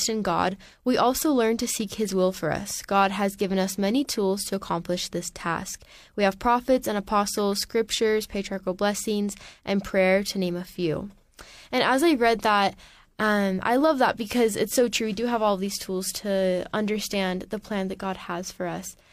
in God, we also learn to seek His will for us. God has given us many tools to accomplish this task. We have prophets and apostles, scriptures, patriarchal blessings, and prayer, to name a few. And as I read that, um, I love that because it's so true. We do have all these tools to understand the plan that God has for us.